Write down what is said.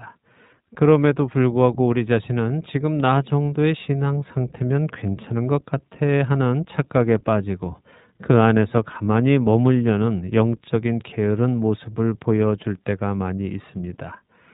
그럼에도 불구하고 우리 자신은 지금 나 정도의 신앙 상태면 괜찮은 것 같아 하는 착각에 빠지고 그 안에서 가만히 머물려는 영적인 게으른 모습을 보여줄 때가 많이 있습니다.